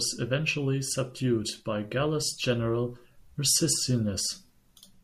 was eventually subdued by Gallus' general, Ursicinus.